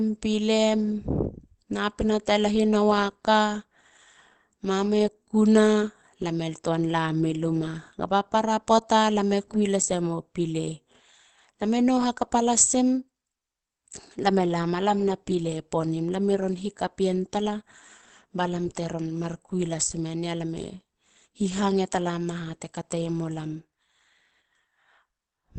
pilem. napina te lahi nowa ka. mama e kuna lame tuan lamumi luma. Kaba para puata lame kui lasema pile. lame nou hakapa lasim a lamena pile ponim. lami ron hikapien tala. balam teron mar kui las wemeni. alam e hihange tala mema ha te kateiemu lam